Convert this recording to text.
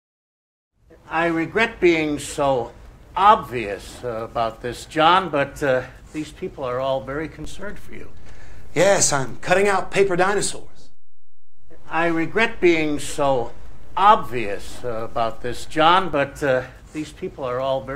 I regret being so obvious uh, about this, John, but uh, these people are all very concerned for you. Yes, I'm cutting out paper dinosaurs. I regret being so obvious uh, about this, John, but uh, these people are all very